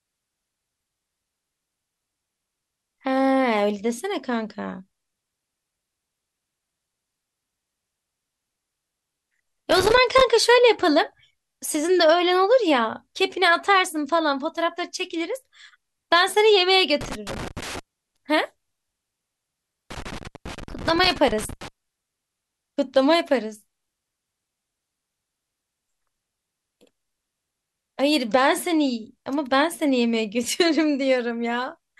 Ha, öyle desene kanka. E o zaman kanka şöyle yapalım. Sizin de öğlen olur ya. Kepini atarsın falan fotoğrafları çekiliriz. Ben seni yemeğe götürürüm. He? Kutlama yaparız. Kutlama yaparız. Hayır ben seni ama ben seni yemeğe götürürüm diyorum ya.